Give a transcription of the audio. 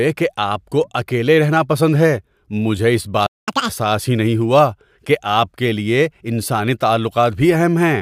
کہ آپ کو اکیلے رہنا پسند ہے، مجھے اس بات کا احساس ہی نہیں ہوا کہ آپ کے لیے انسانی تعلقات بھی اہم ہیں۔